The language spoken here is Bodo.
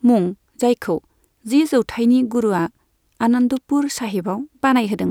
मुं जायखौ जि जौथाइनि गुरूआ आनन्दपुर साहिबआव बानायहोदोंमोन।